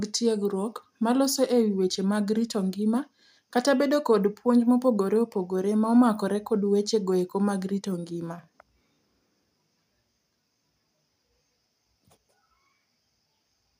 tiegruok. Maloso e wi weche mag rito ngima. Kata bedo kod puonj mopogore opogore momakore kod wechogo eko mag rito ngima.